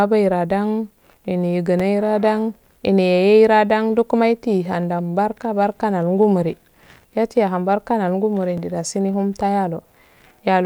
baberaddan ehh nmehh sineraddan ehen reddan duguma ita hannada barka barka nal ngumuri yati yehun barka nol sumuri ah dasi vemtayalo